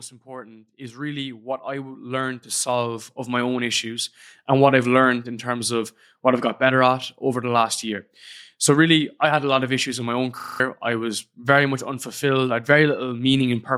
important, is really what I learned to solve of my own issues and what I've learned in terms of what I've got better at over the last year. So really, I had a lot of issues in my own career. I was very much unfulfilled. I had very little meaning and